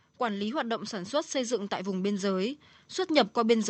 quản lý hoạt động sản xuất xây dựng tại vùng biên giới, xuất nhập qua biên giới và